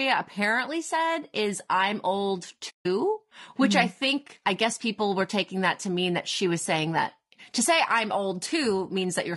Maria apparently said is, I'm old too, which mm-hmm. I think, I guess people were taking that to mean that she was saying that. To say I'm old too means that you're